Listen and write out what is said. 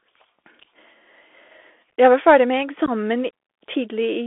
Jeg var ferdig med eksamen tidlig i